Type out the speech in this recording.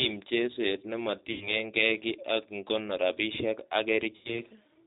mchezek nemoting'engen kii ak ngono rabishiek ak kerichek